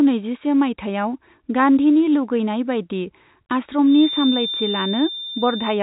नैजिसे मायथाइयाव गान्धीनि लुगैनाय बायदि आश्रमनि सामलायथि लानो वर्धायाव